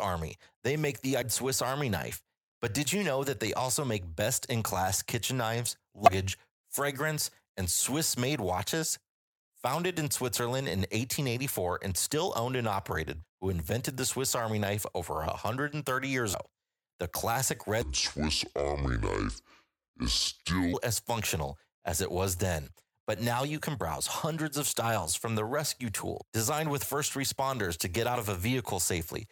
Army. They make the red Swiss Army knife. But did you know that they also make best in class kitchen knives, luggage, fragrance, and Swiss made watches? Founded in Switzerland in 1884 and still owned and operated who invented the Swiss Army knife over 130 years the classic red Swiss Army knife is still as functional as it was then. But now you can browse hundreds of styles from the rescue tool, designed with first responders to get out of a vehicle safely,